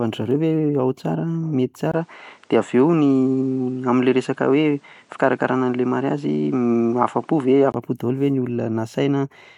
zareo ve ao tsara, mety tsara, dia avy eo ao amin'ilay resaka hoe fikarakarana an'ilay mariazy, mahafapo ve? Afapo daholo ve ny olona rehetra nasaina?